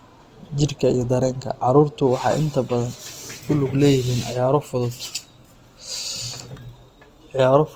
jidhka iyo dareenka. Carruurtu waxay inta badan ku lug leeyihiin ciyaaro